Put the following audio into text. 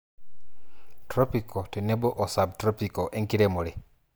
tropical tenebo o subtropical enkiremore